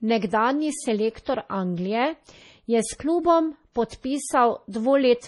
nekdanji selektor Anglije je s klubom podpisal dvoletno